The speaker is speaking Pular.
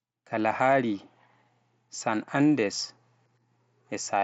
kalahaari, San Andes, e